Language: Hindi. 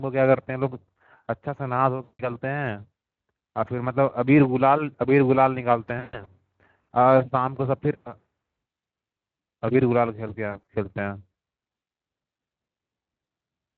को क्या करते हैं लोग अच्छा से नहा धो निकलते हैं और फिर मतलब अबीर गुलाल अबीर गुलाल निकालते और शाम को सब फिर अबीर गुलाल खेल के खेलते हैं